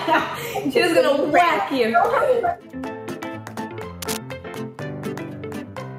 yeah. She was gonna whack you.